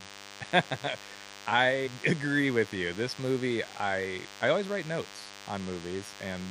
I agree with you. This movie, I I always write notes on movies, and